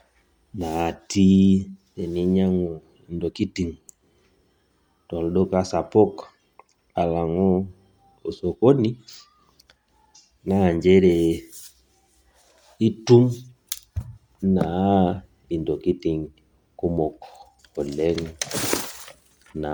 natii eninyangu ntokitin tolduka sapuk alangu osokoni na nchere itum na ntokitin kumok oleng